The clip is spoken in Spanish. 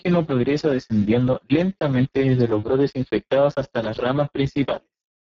progresa descendiendo lentamente desde los brotes infectados hasta las ramas principales.